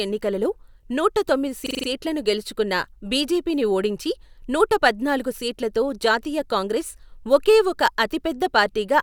ఎన్నికలలో, నూట తొమ్మిది సీట్లను గెలుచుకున్న బీజేపీని ఓడించి నూట పద్నాలుగు సీట్లతో జాతీయ కాంగ్రెస్ ఒకే ఒక అతిపెద్ద పార్టీగా